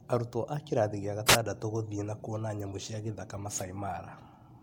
Arutwo a kĩrathi gĩa gatandatũ gũthĩĩna kuona nyamũ cĩa gĩtihaka Masaai mara